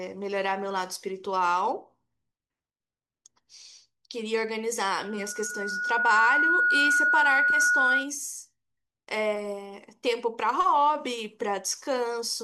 melhorar meu lado espiritual, queria organizar minhas questões do trabalho e separar questões. tempo para hobby, para descanso,